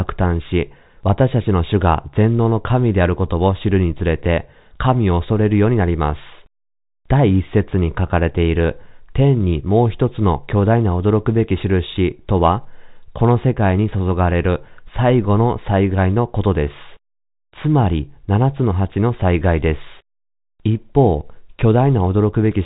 落胆し、私たちの主が全能の神であることを知るにつれて、神を恐れるようになります。第一節に書かれている天にもう一つの巨大な驚くべき印とは、この世界に注がれる最後の災害のことです。つまり、七つの八の災害です。一方、巨大な驚くべき